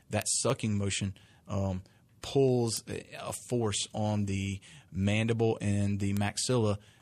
That sucking motion um, pulls a force on the mandible and the maxilla